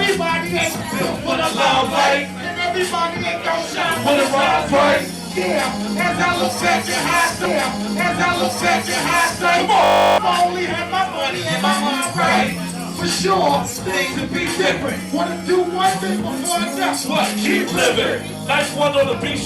everybody ain't built for the love light. Everybody make your shot. Wanna ride right? Yeah, as I look back and I say, I only had my money and my mind right for sure, things would be different. Wanna do one thing before I die. What? Keep living. Nice one on the beat